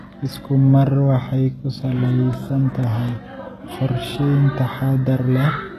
isku mar waxay ku salaysan tahay qorsheyn taxaddar leh,